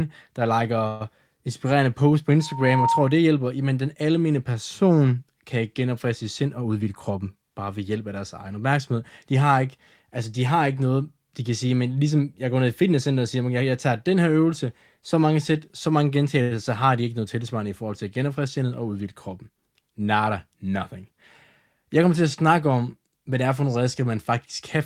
der liker inspirerende posts på Instagram og tror, det hjælper, jamen den almindelige person kan genopfriske sit sind og udvide kroppen bare ved hjælp af deres egen opmærksomhed. De har ikke, altså de har ikke noget, de kan sige, men ligesom jeg går ned i fitnesscenteret og siger, jeg, jeg tager den her øvelse, så mange sæt, så mange gentagelser, så har de ikke noget tilsvarende i forhold til at genopfriske sindet og udvikle kroppen. Nada, nothing. Jeg kommer til at snakke om, hvad det er for nogle redskaber, man faktisk kan